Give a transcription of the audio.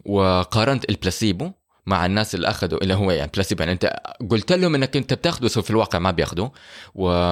وقارنت البلاسيبو مع الناس اللي اخذوا اللي هو يعني بلاسيبو يعني انت قلت لهم انك انت بتاخده بس في الواقع ما بياخذوا